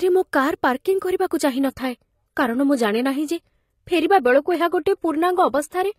ମୋ car parking କରିବାକୁ ଚାହିଁ ନଥାଏ, କାରଣ ମୁଁ ଜାଣେ ନାହିଁ ଯେ ଫେରିବାବେଳକୁ ଏହା ଗୋଟିଏ ପୂର୍ଣ୍ଣାଙ୍ଗ ଅବସ୍ଥାରେ